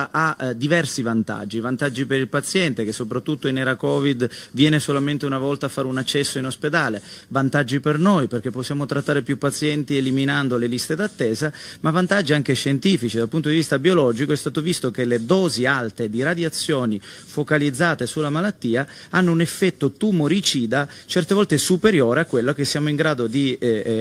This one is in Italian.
ha eh, diversi vantaggi, vantaggi per il paziente che soprattutto in era Covid viene solamente una volta a fare un accesso in ospedale, mondiale, vantaggi per noi perché possiamo trattare più pazienti eliminando le liste d'attesa, ma vantaggi anche scientifici. Dal punto di vista biologico è stato visto che le dosi alte di radiazioni focalizzate sulla malattia hanno un effetto tumoricida certe volte superiore a quello che siamo in grado di eh, eh